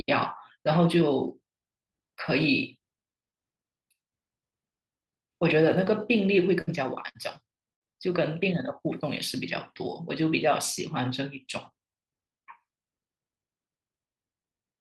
药，然后就可以我觉得那个病例会更加完整，就跟病人的互动也是比较多，我就比较喜欢这一种。